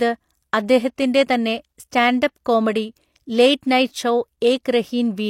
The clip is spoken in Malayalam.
അദ്ദേഹത്തിന്റെ തന്നെ stand up comedy 'late night show Ek Rahin